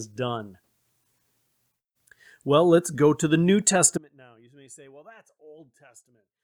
done. Well, let's go to the New Testament